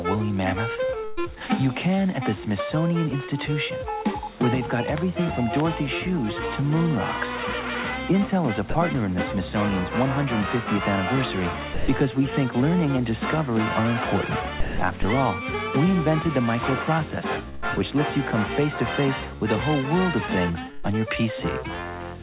woolly mammoth? You can at the Smithsonian Institution, where they've got everything from Dorothy's shoes to moon rocks. Intel is a partner in the Smithsonian's 150th anniversary because we think learning and discovery are important. After all, we invented the microprocessor, which lets you come face to face with a whole world of things on your PC.